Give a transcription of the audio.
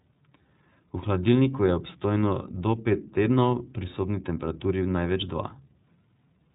V hladilniku je obstojno do pet tednov, pri sobni temperaturi največ dva.